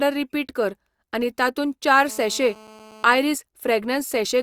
repeat कर आनी तातूंत चार सैैशे आयरीस फ्रेग्रन्स सॅशे